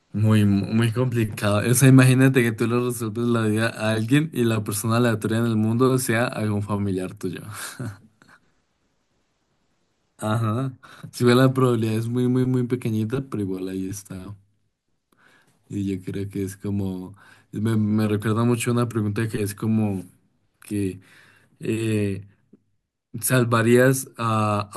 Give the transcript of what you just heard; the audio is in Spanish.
muy, muy complicado. O sea, imagínate que tú le resuelves la vida a alguien y la persona aleatoria en el mundo sea algún familiar tuyo. Ajá. Si bien la probabilidad es muy, muy, muy pequeñita, pero igual ahí está. Y yo creo que es como, me, me recuerda mucho una pregunta que es como que eh, ¿salvarías a,